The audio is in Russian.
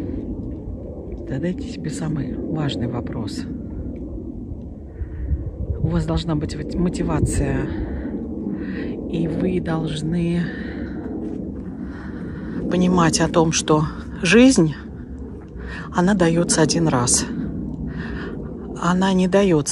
Задайте себе самый важный вопрос. У вас должна быть мотивация, и вы должны понимать о том, что жизнь, она дается один раз. Она не дается,